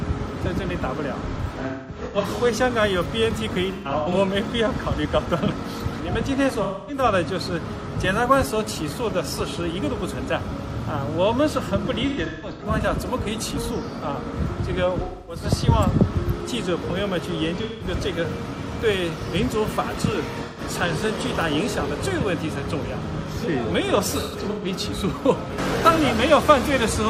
在这里打不了。嗯，我回香港有 B N T 可以打，我没必要考虑高端。你们今天所到的就是检察官所起诉的事实，一个都不存在啊！我们是很不理解，这种情况下怎么可以起诉啊？这个我是希望。记者朋友们去研究究这个，对民主法治产生巨大影响的这个问题才重要。是，没有事实怎么可以起诉？当你没有犯罪的时候，